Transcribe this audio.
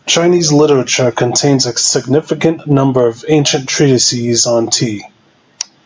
Chinese literature contains a significant number of ancient treatises on tea.